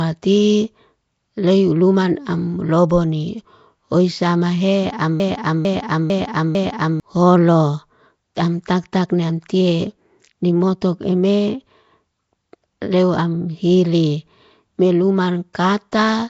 ambakmati, ley luman amloboni oisamahe holo. Tamtaktakne namte nimotok eme, leu amhili me luman karta